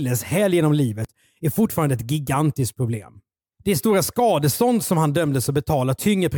akilleshäl genom livet, är fortfarande ett gigantiskt problem. Det stora skadestånd som han dömdes att betala tynger